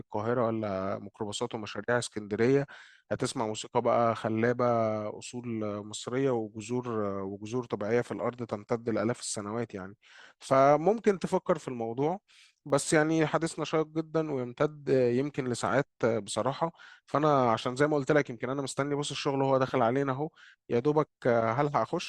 القاهرة ولا ميكروباصات ومشاريع اسكندرية هتسمع موسيقى بقى خلابة أصول آه، مصرية وجذور آه، وجذور طبيعية في الأرض تمتد لآلاف السنوات يعني فممكن تفكر في الموضوع بس يعني حديثنا شيق جدا ويمتد آه، يمكن لساعات آه، بصراحة فانا عشان زي ما قلت لك يمكن انا مستني بص الشغل وهو داخل علينا اهو يا دوبك آه، هل هخش